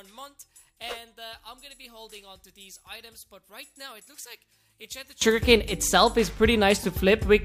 month and uh, I'm going to be holding on to these items. But right now it looks like Enchanted Sugarcane itself is pretty nice to flip. We